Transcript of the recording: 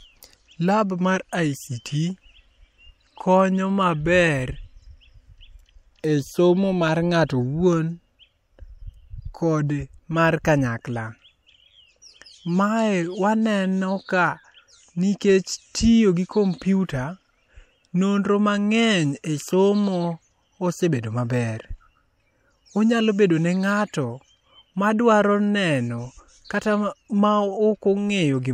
Lab mar ICT konyo maber esomo mar ng'ato owuon kod mar kanyakla. Mae waneno ka nikech tiyo gi kompiuta nonro mang'eny e somo osebedo maber. Onyalo bedo ne ng'ato ma dwaro neno kata maok ong'eyo